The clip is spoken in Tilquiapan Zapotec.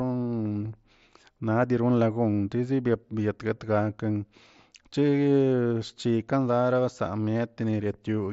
nadiron lagun zibiaꞌ biet babga chegui chikanlarabag lamiet nerig lo